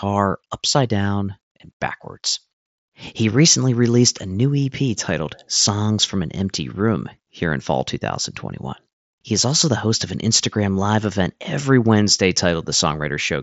guitar upside down and backwards. He recently released a new EP titled Songs from an Empty Room here in fall 2021. He is also the host of an Instagram live event every Wednesday titled The Songwriter